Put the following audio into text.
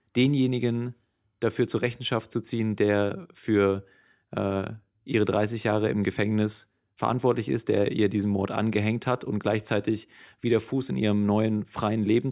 denjenigen dafür zur Rechenschaft zu ziehen, der für äh, ihre 30 Jahre im Gefängnis verantwortlich ist, der ihr diesen Mord angehängt hat und gleichzeitig wieder Fuß in ihrem neuen freien Leben